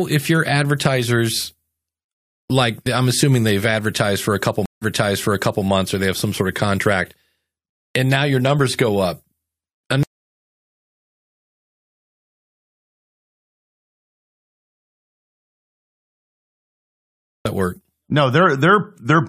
if your advertisers like I'm assuming they've advertised for a couple months or they have some sort of contract, and now your numbers go up. I'm that work? No, they're they're they're